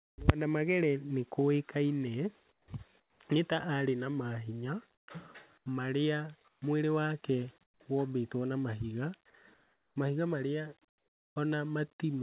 Lwanda Magere nĩkũĩkaine nĩ ta arĩ na mahinya, marĩa mwĩrĩ wake wombĩtwo na mahiga. Mahiga marĩa ona matimũ